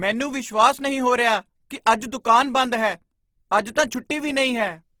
ਮੈਨੂੰ ਵਿਸ਼ਵਾਸ ਨਹੀਂ ਹੋ ਰਿਹਾ ਕਿ ਅੱਜ ਦੁਕਾਨ ਬੰਦ ਹੈ! ਅੱਜ ਤਾਂ ਛੁੱਟੀ ਵੀ ਨਹੀਂ ਹੈ।